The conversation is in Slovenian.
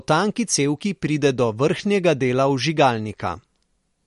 tanki cevki pride do vrhnjega dela vžigalnika.